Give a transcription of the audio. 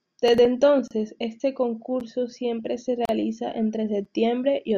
Desde entonces este concurso siempre se realiza entre septiembre y